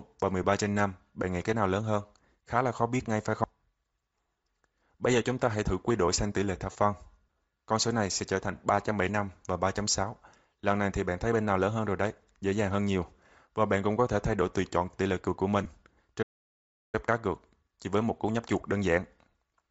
và 13 trên 5, bạn nghĩ cái nào lớn hơn? Khá là khó biết ngay phải không? Bây giờ chúng ta hãy thử quy đổi sang tỷ lệ thập phân. Con số này sẽ trở thành 3.75 và 3.6. Lần này thì bạn thấy bên nào lớn hơn rồi đấy, dễ dàng hơn nhiều. Và bạn cũng có thể thay đổi tùy chọn tỷ lệ cược của mình trên web cá cược chỉ với một cú nhấp chuột đơn giản.